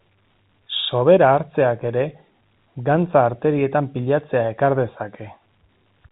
Sobera hartzeak ere gantza arterietan pilatzea ekar dezake.